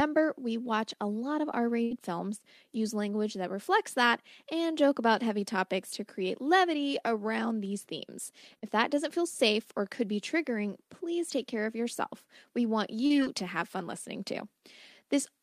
remember, we watch a lot of R rated films, use language that reflects that, and joke about heavy topics to create levity around these themes. If that doesn't feel safe or could be triggering, please take care of yourself. We want you to have fun listening too. This